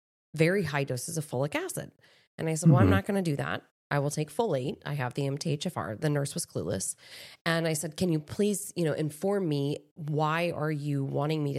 very high doses of folic acid. And I said, mm-hmm. well, I'm mm-hmm. not going to do that. I will take folate. I have the MTHFR. The nurse was clueless. And I said, Can you please, you know, inform me why are you wanting me to